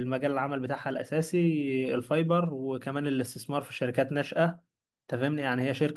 المجال العمل بتاعها الأساسي الفايبر وكمان الاستثمار في شركات ناشئة تفهمني يعني هي شركة